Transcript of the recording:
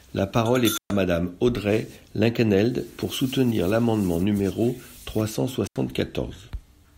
La parole est Madame Audrey Linkenheld, pour soutenir l’amendement numéro trois cent soixante-quatorze.